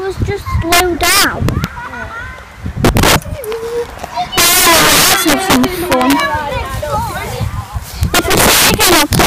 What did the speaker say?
fell down. Well, anyway, let's have some fun. If I see it again, I'll tell